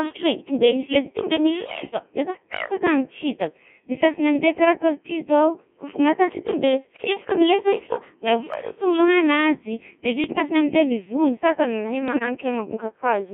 matahatra regny, to nde misy le to nde milefa, miazakazaka agny tsita aby, le sasany aminje ka raha tortue zao, kôfa matahatra to nde tsy afaka milefa izy fô navonigny fô lôhanazy. De biby sasany aminje mivony, sasany mahay magnanika agny ambony kakazo